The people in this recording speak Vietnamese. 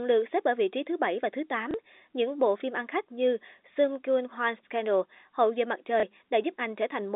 lượt xếp ở vị trí thứ 7 và thứ 8. Những bộ phim ăn khách như Sum Kyun Hwan Scandal, Hậu duệ mặt trời đã giúp anh trở thành